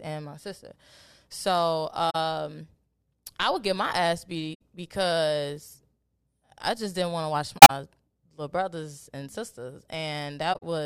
and my sister. So um, I would get my ass beat because I just didn't want to watch my little brothers and sisters, and that